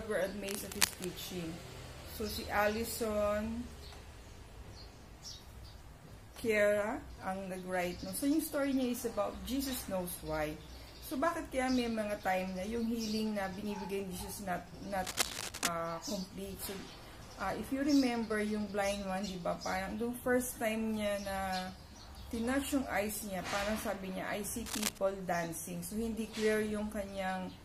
were amazed at his teaching. So, si Allison, Kiera ang nag-write. No? So, yung story niya is about Jesus knows why. So, bakit kaya may mga time na yung healing na binibigay ni Jesus not, not uh, complete? So, uh, if you remember yung blind one, di ba, parang yung first time niya na tinouch yung eyes niya, parang sabi niya, I see people dancing. So, hindi clear yung kanyang